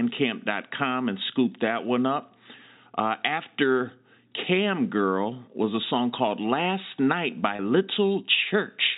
chepter.bandcamp.com and scoop that one up. Uh, after Cam Girl was a song called Last Night by Little Church